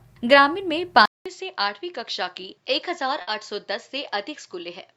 ग्रामीण में पांचवी से आठवीं कक्षा की 1810 से अधिक स्कूलें हैं